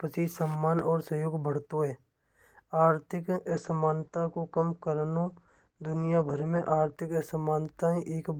आपसी समान्तो और सहयोग भरते हुए दुनिया भर में अर्थी